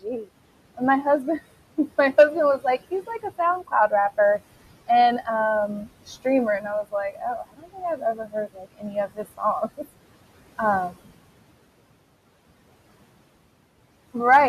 And my husband, my husband was like, he's like a SoundCloud rapper and um, streamer. And I was like, oh, I don't think I've ever heard like any of his songs. Um, right.